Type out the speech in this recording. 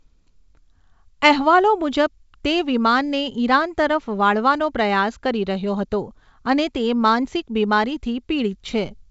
અહેવાલો મુજબ તે વિમાનને ઈરાન તરફ વાળવાનો પ્રયાસ કરી રહ્યો હતો અને તે માનસિક બીમારીથી પીડિત છે.